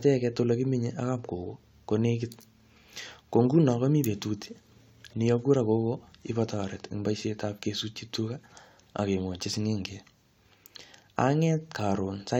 acheket ole kimenye ak kap kogo, ko nekit. Ko nguno komii betut ne kikakuro kogo ipotoret eng bosiet ap kesutchi tuga, akengotchi sing'enget. Anget karon, sait